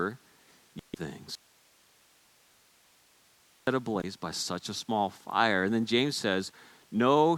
yet things. ablaze by such a small fire. And then James says, No